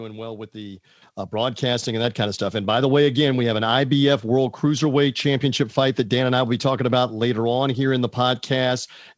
doing well with the uh, broadcasting and that kind of stuff and by the way again we have an ibf world cruiserweight championship fight that dan and i will be talking about later on here in the podcast